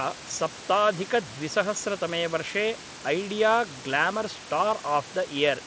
सप्ताधिकद्विसहस्रतमे वर्षे ऐडियाग्लामर् स्टार्आफ्दइयर्